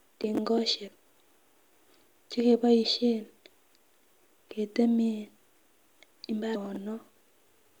tingosiek che keboisien keteme mbaronik